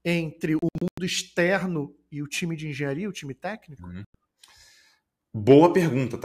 entre o mundo externo e o time de engenharia, o time técnico? Uhum. Boa pergunta,